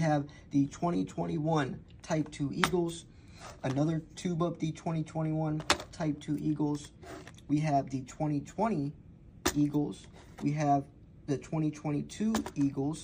have the 2021 Type 2 Eagles, another tube up the 2021 Type 2 Eagles. We have the 2020 Eagles. We have the 2022 Eagles.